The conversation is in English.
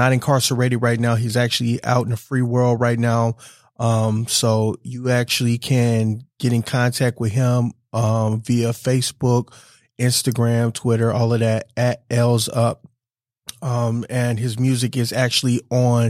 not incarcerated right now. He's actually out in the free world right now. Um, so you actually can get in contact with him um, via Facebook, Instagram, Twitter, all of that at L's Up. Um, and his music is actually on